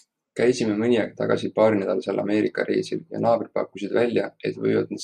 Käisime mõni aeg tagasi paarinädalasel Ameerika reisil ja naabrid pakkusid välja, et võivad